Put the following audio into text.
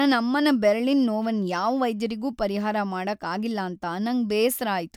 ನನ್ ಅಮ್ಮನ ಬೆರಳಿನ್ ನೊವನ್ ಯಾವ್ ವೈದ್ಯರಿಗು ಪರಿಹಾರ ಮಾಡಕ್ ಆಗಿಲ್ಲಾಂತ ನಂಗ್ ಬೇಸ್ರ ಆಯ್ತು.